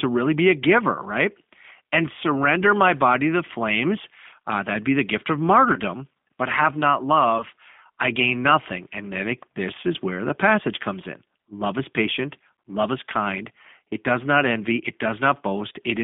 to really be a giver, right? And surrender my body to the flames, uh, that'd be the gift of martyrdom, but have not love, I gain nothing. And then it, this is where the passage comes in. Love is patient, love is kind. It does not envy, it does not boast, it